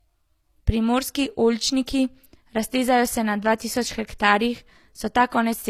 Primorski oljčniki, raztezajo se na dva tisoč hektarjih, so ta konec